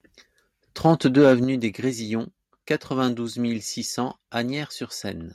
trente-deux avenue des Grésillons, quatre-vingt-douze mille six cents Asnières-sur-Seine